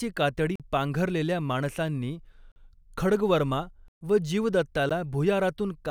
कातडी पांघरलेल्या माणसांनी खड्गवर्मा व जीवदत्ताला भुयारातून